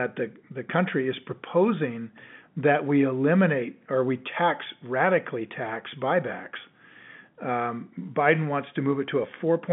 that the, the country is proposing that we eliminate or we tax, radically tax buybacks. Um, Biden wants to move it to a